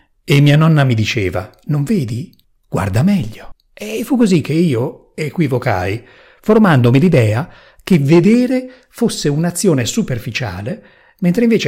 e mia nonna mi diceva, non vedi? Guarda meglio. E fu così che io equivocai, formandomi l'idea che vedere fosse un'azione superficiale, mentre invece